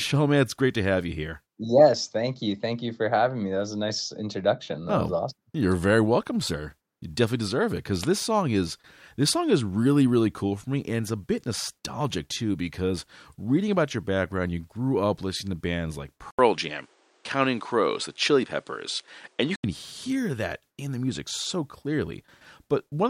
show, man. It's great to have you here. Yes, thank you. Thank you for having me. That was a nice introduction. That oh, was awesome. You're very welcome, sir. You definitely deserve it because this song is this song is really really cool for me and it's a bit nostalgic too because reading about your background you grew up listening to bands like Pearl Jam, Counting Crows, the Chili Peppers, and you can hear that in the music so clearly. But one